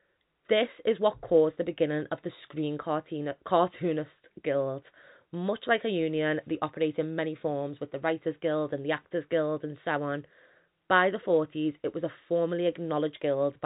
This is what caused the beginning of the Screen cartoon- Cartoonist Guild. Much like a union, they operate in many forms with the Writers Guild and the Actors Guild and so on. By the 40s, it was a formally acknowledged guild